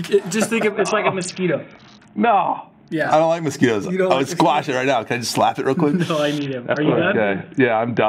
can, just think of it's like a mosquito. No. Yeah. I don't like mosquitoes. You don't I like would squash it right now. Can I just slap it real quick? no, I need him. That's Are you done? Okay. Yeah, I'm done,